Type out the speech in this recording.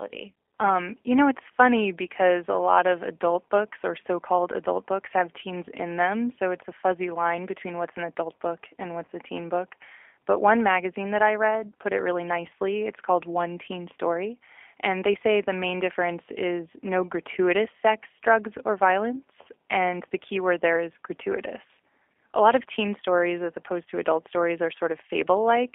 Um, you know, it's funny because a lot of adult books or so called adult books have teens in them. So it's a fuzzy line between what's an adult book and what's a teen book. But one magazine that I read put it really nicely. It's called One Teen Story. And they say the main difference is no gratuitous sex, drugs, or violence, and the key word there is gratuitous. A lot of teen stories, as opposed to adult stories, are sort of fable like.